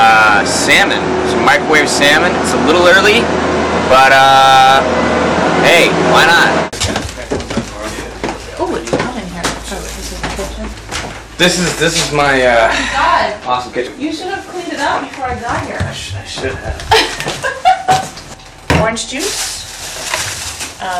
uh, salmon, some microwave salmon. It's a little early, but uh, Hey, why not? Oh, it's not in here. this is the kitchen. This is this is my uh, oh awesome kitchen. You should have cleaned it up before I got here. I should, I should have. Orange juice,